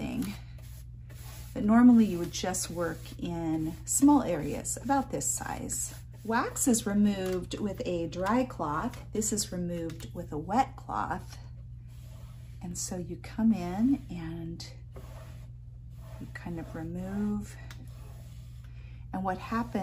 thing. But normally you would just work in small areas about this size. Wax is removed with a dry cloth. This is removed with a wet cloth. And so you come in and you kind of remove. And what happens